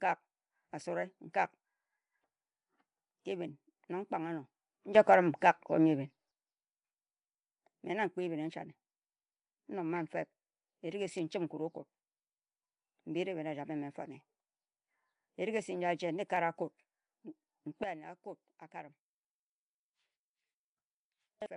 asu rie na ako-rim, n-kak nji eko-rim nkak ka ebhin meh na m-kpi ebhin-ni-channe. Nkok n-kui erig e-nok esi, n-kut erig e-nok esi,